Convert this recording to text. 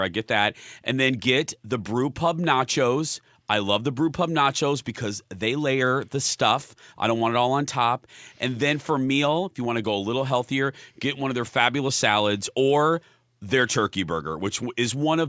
I get that, and then get the brew pub nachos. I love the brew pub nachos because they layer the stuff. I don't want it all on top. And then for meal, if you want to go a little healthier, get one of their fabulous salads or their turkey burger, which is one of